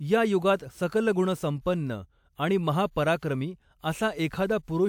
या युगात सकलगुणसंपन्न आणि महापराक्रमी असा एखादा पुरुष